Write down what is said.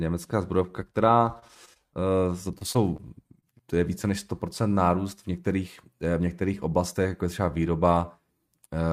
německá zbrojovka, která eh, za to jsou to je více než 100% nárůst v některých, eh, v některých oblastech, jako je třeba výroba,